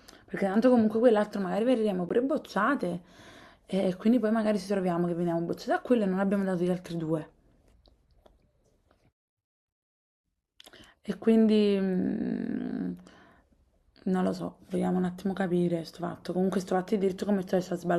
Perché tanto comunque quell'altro magari verremo pure bocciate. E quindi poi magari ci troviamo che veniamo bocciate a quello e non abbiamo dato gli altri due. E quindi... mm, non lo so, vediamo un attimo capire sto fatto. Comunque sto fatto di diritto commerciale ci ha